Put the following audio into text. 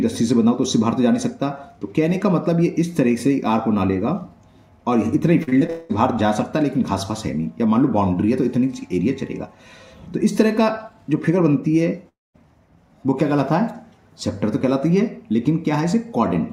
रस्सी से बनाओ तो उससे बाहर तो जा नहीं सकता तो कहने का मतलब ये इस तरह से आर को ना लेगा और इतना ही फील्ड है तो उसके बाहर जा सकता है लेकिन घास पास है नहीं या मान लो बाउंड्री है तो इतनी एरिया चलेगा तो इस तरह का जो फिगर बनती है वो क्या कहलाता है सेप्टर तो कहलाती है लेकिन क्या है इसे कॉर्डेंट